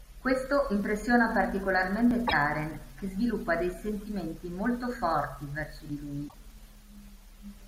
Questo impressiona particolarmente Karen, che sviluppa dei sentimenti molto forti verso di lui.